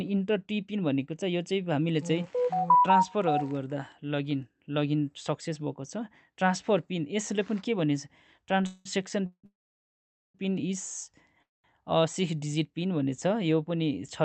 अनि enter tiffin भनेको चाहिँ यो चाहिँ हामीले चाहिँ ट्रान्सफरहरू गर्दा लगइन लगइन सक्सेस भएको छ ट्रान्सफर पिन यसले पनि के भनिन्छ transaction pin is six digit pin भन्ने छ यो पनि छ